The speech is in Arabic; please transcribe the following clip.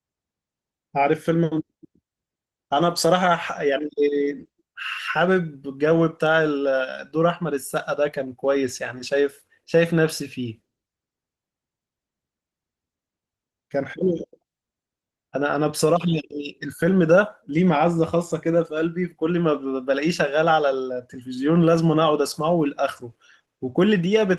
عارف فيلم انا بصراحة ح- يعني حابب الجو بتاع ال- دور احمد السقا ده كان كويس يعني شايف شايف نفسي فيه كان حلو انا انا بصراحة يعني الفيلم ده ليه معزة خاصة كده في قلبي في كل ما ب- بلاقيه شغال على التلفزيون لازم انا اقعد اسمعه لاخره وكل دقيقة